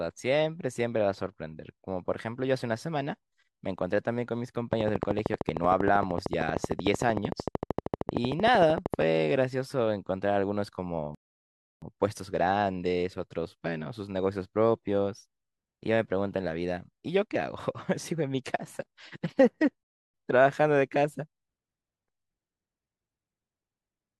Siempre, siempre va a sorprender. Como por ejemplo, yo hace una semana me encontré también con mis compañeros del colegio que no hablamos ya hace 10 años. Y nada, fue gracioso encontrar algunos como puestos grandes, otros, bueno, sus negocios propios. Y yo me pregunto en la vida, ¿y yo qué hago? Sigo en mi casa, trabajando de casa.